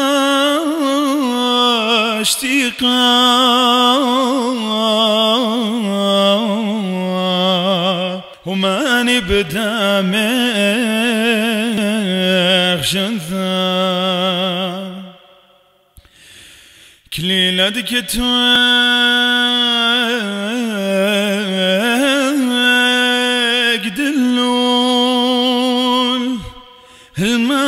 اشتقا وما نبدا مخشنثا شنثا كليلة دكتوان